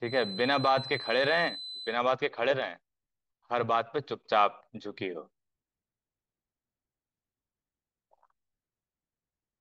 ठीक है बिना बात के खड़े रहें बिना बात के खड़े रहें हर बात पे चुपचाप झुकी हो